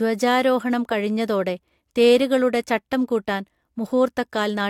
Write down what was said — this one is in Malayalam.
ധ്വജാരോഹണം കഴിഞ്ഞതോടെ തേരുകളുടെ ചട്ടം കൂട്ടാൻ മുഹൂർത്തക്കാൽ